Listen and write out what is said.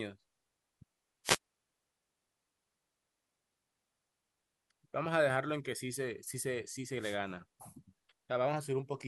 pequeños. Vamos a dejarlo en que sí se, sí se, sí se le gana. O sea, vamos a subir un